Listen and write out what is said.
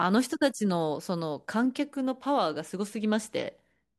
あの人たちの、その観客のパワーがすごすぎまして。